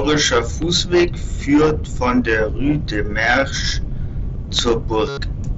Fußweg führt von der Rue de Mersch zur Burg.